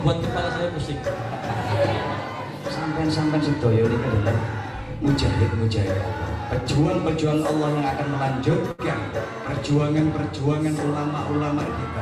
membuat kepala saya pusing sampai-sampai sedoyo ini lho mujahid-mujahid Allah pejuang-pejuang Allah yang akan melanjutkan perjuangan-perjuangan ulama-ulama kita